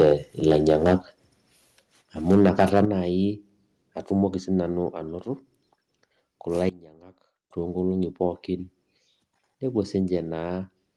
ilainyang'ak. Amu nakata nai atumoki sinanu anoto, kulo ainyang'ak toonkolong'i pookin, nepuo sinche naa